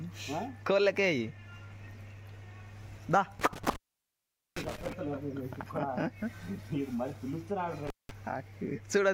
కోళ్ళకే దా